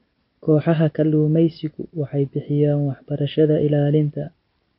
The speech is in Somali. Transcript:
Kooxaha kalluumaysigu waxay bixiyaan waxbarashada ilaalinta.